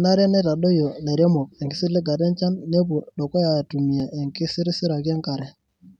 kenare neitadoyio lairemok enkisiligata enchan nepwo dukuya aitumia enkisirisiraki enkare